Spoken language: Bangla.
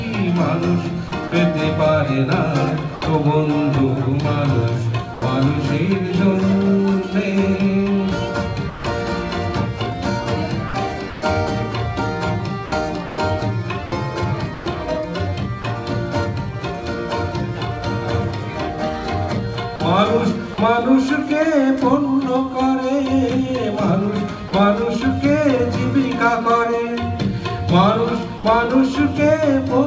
মানুষ পেতে পারে না তো বন্ধু মানুষ মানুষের জন্যে মানুষ মানুষকে পণ্য করে মানুষ মানুষকে জীবিকা করে মানুষকে